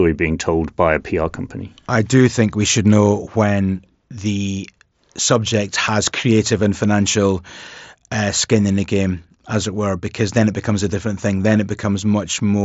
being told by a PR company? I do think we should know when the subject has creative and financial uh, skin in the game, as it were, because then it becomes a different thing. Then it becomes much